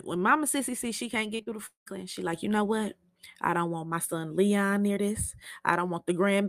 when Mama Cissy sees she can't get through to Franklin, she like, you know what? I don't want my son Leon near this. I don't want the grandbaby